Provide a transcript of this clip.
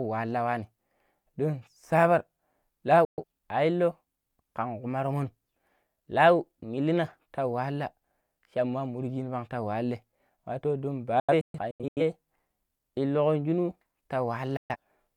wahala wani do saban lau a illo kan kuman romon lau yillina ta wahala kamma murƙeni ta wahala wato don baba ka iyai illokon junu ta wahala